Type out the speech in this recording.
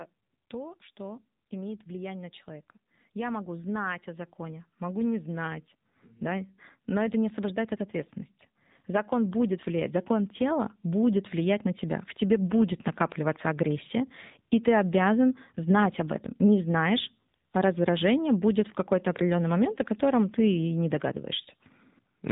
то, что имеет влияние на человека. Я могу знать о законе, могу не знать, да? но это не освобождает от ответственности. Закон будет влиять, закон тела будет влиять на тебя. В тебе будет накапливаться агрессия, и ты обязан знать об этом. Не знаешь, а раздражение будет в какой-то определенный момент, о котором ты и не догадываешься.